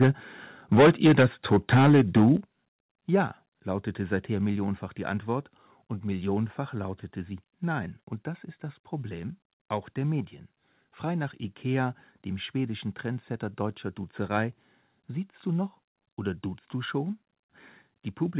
Wollt ihr das totale Du? Ja, lautete seither millionenfach die Antwort und millionenfach lautete sie Nein. Und das ist das Problem auch der Medien. Frei nach Ikea, dem schwedischen Trendsetter deutscher Duzerei. Siehst du noch oder duzt du schon? Die